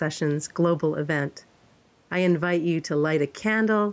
Sessions global event. I invite you to light a candle,